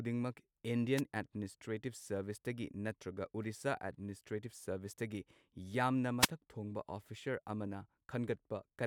ꯈꯨꯗꯤꯡꯃꯛ Indian administrative ꯁꯔꯚꯤꯁꯇꯒꯤ ꯅꯠꯇ꯭ꯔꯒ ꯑꯣꯗꯤꯁ ꯑꯦꯗꯃꯤꯅꯤꯁꯇ꯭ꯔꯦꯇꯤꯕ ꯁꯔꯚꯤꯁꯇꯒꯤ ꯌꯥꯝꯅ ꯃꯊꯛ ꯊꯣꯡꯕ ꯑꯣꯔꯤꯁꯥ ꯑꯃꯅ ꯈꯟꯒꯠꯄ